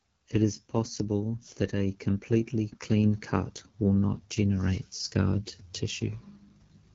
It is possible that a completely clean cut will not generate scarred tissue.